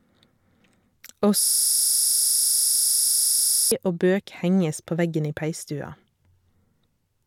Og og bøk henges på veggen i peisestua.